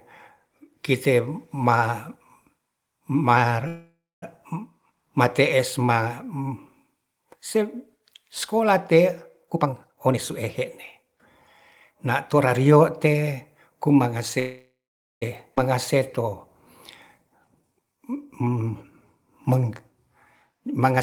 ma-mate'es ma sekolah te kupang one suehe'ne na torario te kumangase mangase to meng- mengese